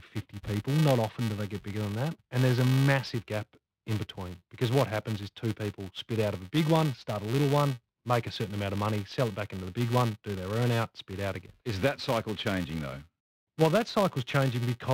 50 people. Not often do they get bigger than that. And there's a massive gap in between because what happens is two people spit out of a big one, start a little one, make a certain amount of money, sell it back into the big one, do their earn out, spit out again. Is that cycle changing though? Well, that cycle's changing because